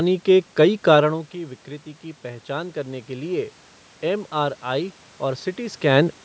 हानि के कई कारणों की विकृति की पहचान करने के लिए एमआरआई और सीटी स्कैन